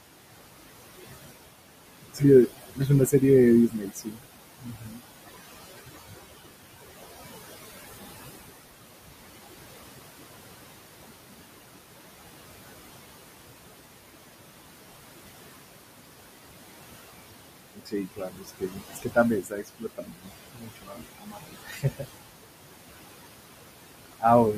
Sí, es una serie de Disney, sí. Ujú. Sí, claro, es que, es que también está explotando mucho a, a Marvel. Ah, bueno,